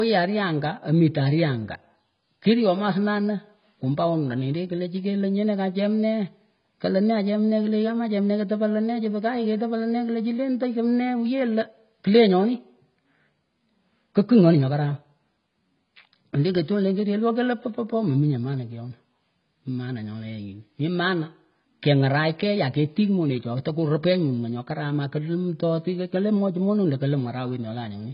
areh anguh amitun aree angah kinyomoh asheh anah compound nyeteh kleh chih kelah nyih kechemneeh kelah née achemnee klah komah chimney ketapah lenee klah chih lenday kimnee wiyah lah klenyonih kikogh nyonih nyokaram tyoninah lenchuh rwluh kalah popopoh maminyeh maanah kyonah mih maanah nyonahnyaehnguh mih maanah kengarakh kyeh aketih monechah toh kurupeh moningah nyokaram aklim toh tinih kalim mochih meningh lah slim arahwet nyolanyonih.